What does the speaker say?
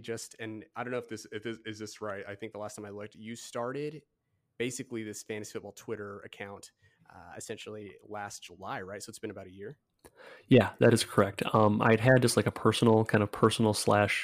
just, and I don't know if this, if this is this right. I think the last time I looked, you started basically this fantasy football Twitter account uh, essentially last July, right? So it's been about a year. Yeah, that is correct. Um, I'd had just like a personal kind of personal slash